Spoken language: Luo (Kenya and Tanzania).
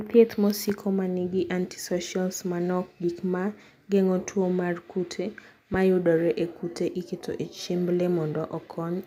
thieth mosiko ma nigi anticocials manok (gik ma geng'o tuo mar kute mayudore e kute iketo e chiemb le mondo okony